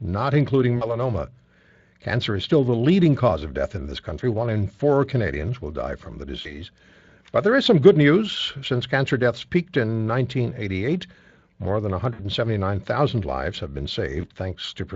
not including melanoma. Cancer is still the leading cause of death in this country. One in four Canadians will die from the disease. But there is some good news. Since cancer deaths peaked in 1988, more than 179,000 lives have been saved thanks to